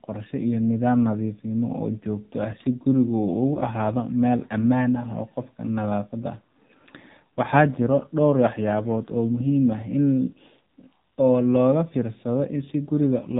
qorshe iyo nidaam nadiifnimo oo joogto ah si gurigu ugu ahaado meel ammaan u ah qofka naafada ah. Waxaa jira dhowr waxyaabood oo muhiim ah oo laga fiirsado si guriga